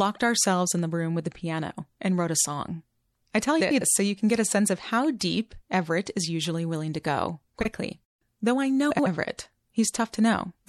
locked ourselves in the room with the piano and wrote a song. I tell you this so you can get a sense of how deep Everette is usually willing to go, quickly. Though I know Everette, he's tough to know